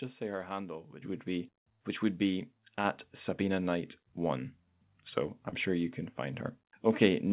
just say her handle, which would be which would be at Sabina Knight One. So I'm sure you can find her. Okay,